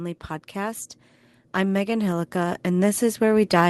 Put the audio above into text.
Podcast. I'm Megan Hillica, and this is where we dive